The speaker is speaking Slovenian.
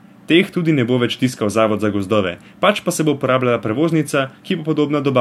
Teh tudi ne bo več tiskal zavod za gozdove, pač pa se bo uporabljala prevoznica, ki bo podobna